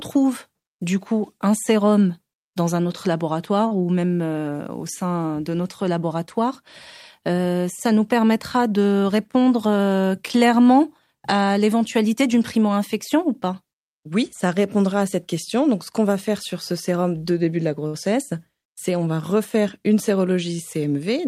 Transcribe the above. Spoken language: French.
retrouve du coup un sérum dans un autre laboratoire ou même euh, au sein de notre laboratoire, euh, ça nous permettra de répondre euh, clairement à l'éventualité d'une primo-infection ou pas Oui, ça répondra à cette question. Donc, ce qu'on va faire sur ce sérum de début de la grossesse, c'est on va refaire une sérologie CMV,